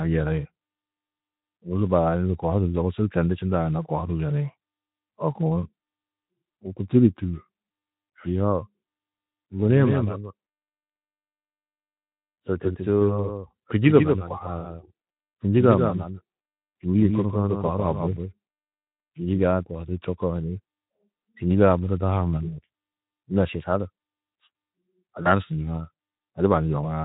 yeri. Ôrozi barayundu kohuru, yogusudu tendu čindã gunna kohuru yeri a koo. Wôku yoo gudi-ĩ mannu, to tûrtuo kînjige mannu kohaar, kînjige-ã mannu yôi yê kunu kunu du kohurã bui. Kînjigi a kohuri to kohuri, kînjige-ã muro daha-ã mannu na šiša du, ada adiba ni yobaar.